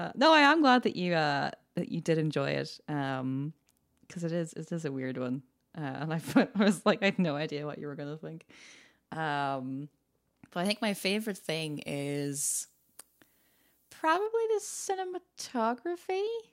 no, I am glad that you uh, that you did enjoy it. Um, because it is it is a weird one. Uh, and I, I was like, I had no idea what you were gonna think. Um, but I think my favorite thing is probably the cinematography.